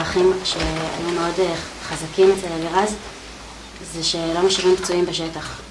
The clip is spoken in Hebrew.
שהיו מאוד אה, חזקים אצל אלירז זה שלא משאירים פצועים בשטח.